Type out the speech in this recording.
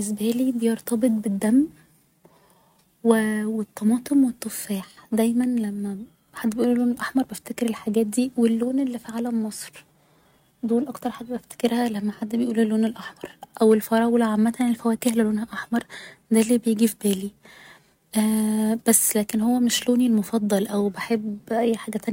بالنسبالي بيرتبط بالدم و الطماطم و التفاح دايماً لما حد بيقول اللون الأحمر بفتكر الحاجات دي و اللون اللي في علم مصر دول اكتر حاجة بفتكرها لما حد بيقول اللون الأحمر او الفراولة عامة الفواكه اللي لونها احمر ده اللي بييجي في بالي بس لكن هو مش لوني المفضل او بحب اي حاجة تانية